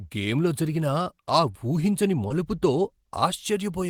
గేమ్లో జరిగిన ఆ ఊహించని మలుపుతో ఆశ్చర్యపోయాను.